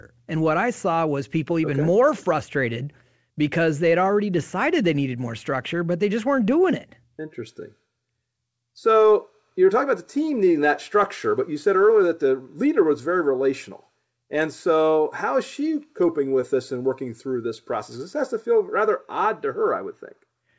And what I saw was people even okay. more frustrated because they had already decided they needed more structure, but they just weren't doing it. Interesting. So you were talking about the team needing that structure, but you said earlier that the leader was very relational. And so, how is she coping with this and working through this process? This has to feel rather odd to her, I would think.